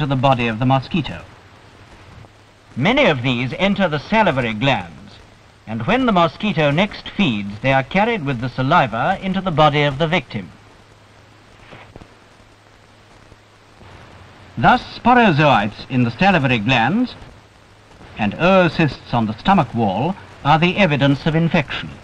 the body of the mosquito. Many of these enter the salivary glands, and when the mosquito next feeds, they are carried with the saliva into the body of the victim. Thus, sporozoites in the salivary glands and oocysts on the stomach wall are the evidence of infection.